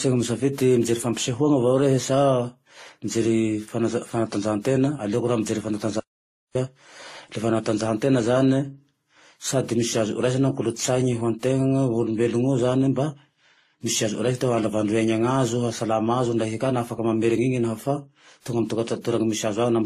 asaio misafidy ty mijery fampisehoana va rehy sa mijery fanatanjahatena, aleoko raho mijery fanatanjahatena satria le fanatanjaha tena zane sady misy azo ho raisina, no kolotsaina ho antena ho an'ny olombelone eo, mba misy raha zao raisaina mba hahalava andro iainanazo hahazo hasalama azo dra i ka mameriny iny naho fa tonga amy toerany misy azo agne, amy